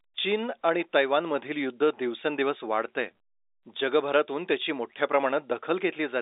चीन आणि तैवानमधील युद्ध दिवसेंदिवस वाढतंय जगभरातून त्याची मोठ्या प्रमाणात दखल घेतली